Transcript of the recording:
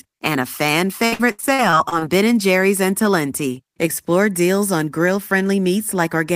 and a fan favorite sale on Ben & Jerry's and Talenti. Explore deals on grill-friendly meats like